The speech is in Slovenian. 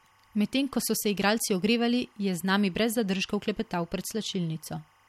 Medtem ko so se igralci ogrevali, je z nami brez zadržkov klepetal pred slačilnico.